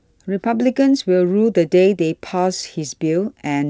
republicans will rue the day they passed this bill and